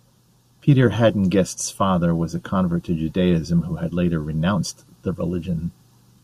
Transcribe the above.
Peter Haden-Guest's father was a convert to Judaism who had later "renounced" the religion.